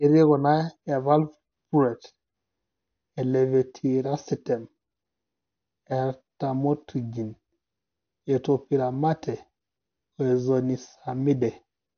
Ketii kuna evalproate, elevetiracetam, elamotrigine, etopiramate o ezonisamide.